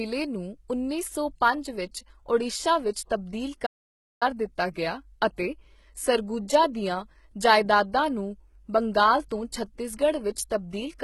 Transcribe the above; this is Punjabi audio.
ਜ਼ਿਲ੍ਹੇ ਨੂੰ ਉੱਨੀ ਸੌ ਪੰਜ ਵਿੱਚ ਓਡੀਸ਼ਾ ਵਿੱਚ ਤਬਦੀਲ ਕਰ ਦਿੱਤਾ ਗਿਆ ਅਤੇ ਸਰਗੁਜਾ ਦੀਆਂ ਜਾਇਦਾਦਾਂ ਨੂੰ ਬੰਗਾਲ ਤੋਂ ਛੱਤੀਸਗੜ੍ਹ ਵਿੱਚ ਤਬਦੀਲ